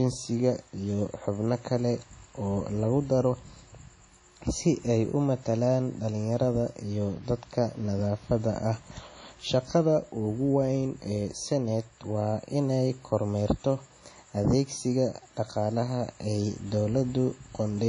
jinsiga, iyo xubno kale oo lagu daro si ay u matalaan dhalinyarada iyo dadka naafada ah. Shaqada ugu weyn ee Senate waa inay kormeerto adeegsiga dhaqaalaha ay dowladdu u qoondeyso